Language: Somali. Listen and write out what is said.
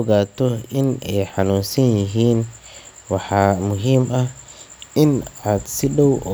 ogaato in eygu caafimaad qabo ama uu xanuunsanyahay, waxaa muhiim ah in aad si dhab